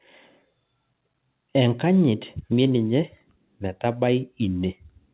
Enkanyit ninye metabai ine